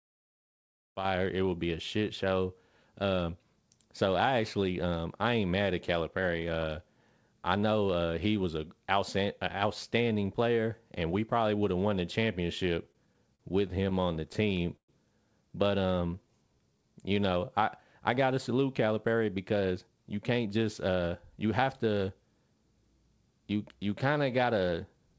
a dumpster fire. It would be a shit show. Um, so I actually um, I ain't mad at Calipari. Uh, I know uh, he was a, outstand, a outstanding player, and we probably would have won the championship with him on the team. But um, you know, I I gotta salute Calipari because you can't just uh you have to you you kind of gotta